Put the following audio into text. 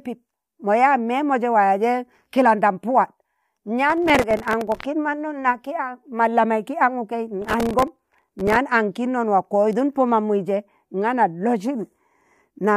pip mo yaa mẹmo je waa ya je kilandam puwa nyaan merge n'anko kin manno na ki an ki angukẹi n'anjgọm nyaan aṇk kinno waa pọ mamui je n'losin naṇ